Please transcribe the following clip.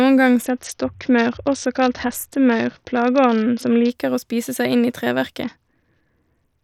noen gang sett stokkmaur, også kalt hestemaur, plageånden som liker å spise seg inn i treverket?